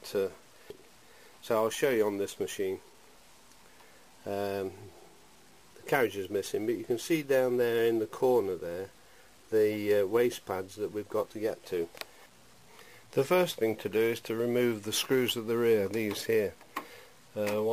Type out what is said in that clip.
that uh, so I'll show you on this machine um, the carriage is missing but you can see down there in the corner there the uh, waste pads that we've got to get to the first thing to do is to remove the screws at the rear these here uh,